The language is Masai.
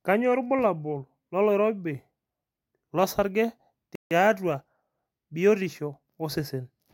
kanyio irbulabul loloirobi lo aarge tiatua biotisho oseseen